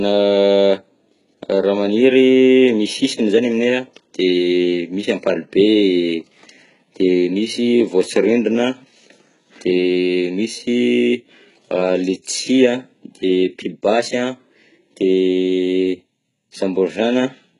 raha maniry mi sisiny zany aminay an, de misy ampalibe, de misy voatsirindrina, de misy letchis de pibasy an, de zamborizano an,